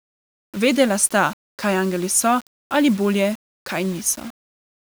Vedela sta, kaj angeli so, ali bolje, kaj niso.